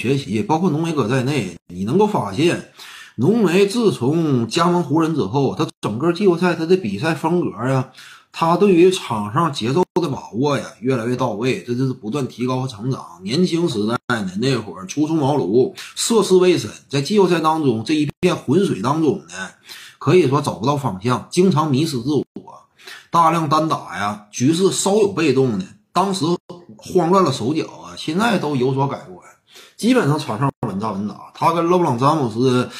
学习，包括浓眉哥在内，你能够发现。浓眉自从加盟湖人之后，他整个季后赛他的比赛风格呀，他对于场上节奏的把握呀，越来越到位，这就是不断提高和成长。年轻时代呢，那会儿初出茅庐，涉世未深，在季后赛当中这一片浑水当中呢，可以说找不到方向，经常迷失自我，大量单打呀，局势稍有被动呢，当时慌乱了手脚啊，现在都有所改观。基本上场上稳扎稳打，他跟勒布朗詹姆斯